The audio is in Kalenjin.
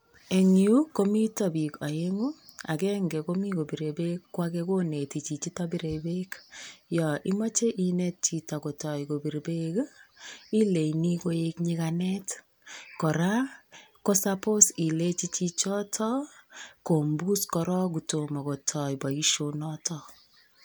Eng yu komita pik aengu. Agenge ko mita kopire beek ko age koneti chichito bire beek. Yon imache inet chito kotoi kopir beek ii, ileini koek nyiganet. Kora ko "[supposed]" ilenji chichoto kompus korok kotoma kotoi boisionoto.